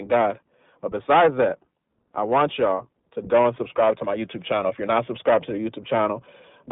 God. But besides that, I want y'all to go and subscribe to my YouTube channel. If you're not subscribed to the YouTube channel,